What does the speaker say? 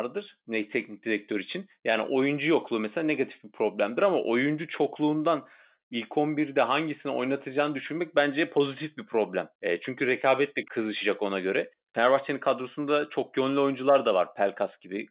vardır. Ne teknik direktör için. Yani oyuncu yokluğu mesela negatif bir problemdir ama oyuncu çokluğundan ilk 11'de hangisini oynatacağını düşünmek bence pozitif bir problem. E, çünkü rekabet de kızışacak ona göre. Fenerbahçe'nin kadrosunda çok yönlü oyuncular da var. Pelkas gibi